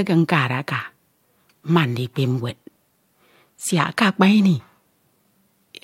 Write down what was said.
eke ntade ka mma ndikpep nwed siak ke akpa ini